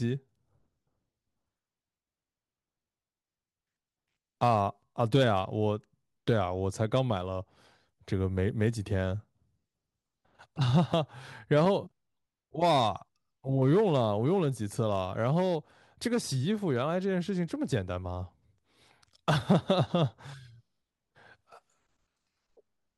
机啊啊，对啊，我对啊，我才刚买了这个没没几天，哈哈，然后哇，我用了我用了几次了，然后这个洗衣服原来这件事情这么简单吗？